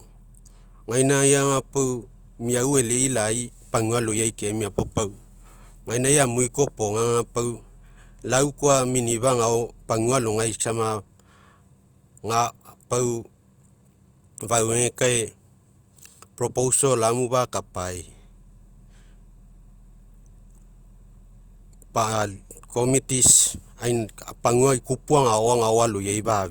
gainaiaga, pau miau eleilai, pagua aloiai kemia puo pau, gainai amui koaopoga, pau lau koa minifa'a agao, pagua sama pau fauegekae amu fakapai, pagua ikupu agao, agao aloiai